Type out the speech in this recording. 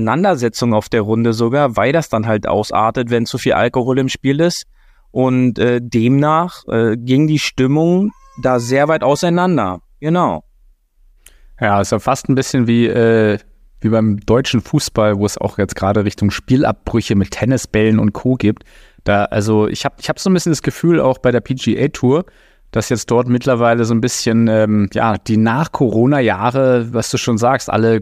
Auseinandersetzung auf der Runde sogar, weil das dann halt ausartet, wenn zu viel Alkohol im Spiel ist. Und äh, demnach äh, ging die Stimmung da sehr weit auseinander. Genau. Ja, ist ja fast ein bisschen wie, äh, wie beim deutschen Fußball, wo es auch jetzt gerade Richtung Spielabbrüche mit Tennisbällen und Co. gibt. Da, also ich habe ich hab so ein bisschen das Gefühl, auch bei der PGA-Tour, dass jetzt dort mittlerweile so ein bisschen, ähm, ja, die Nach-Corona-Jahre, was du schon sagst, alle